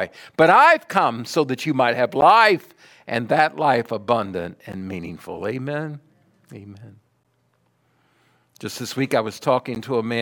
but I've come so that you might have life, and that life abundant and meaningful. Amen. Amen. Just this week, I was talking to a man